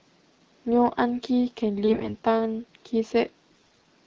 Neo Anngee Ken Lim and Tan Kee Sek